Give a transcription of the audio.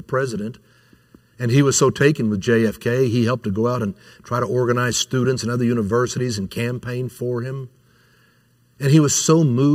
president. And he was so taken with JFK, he helped to go out and try to organize students and other universities and campaign for him. And he was so moved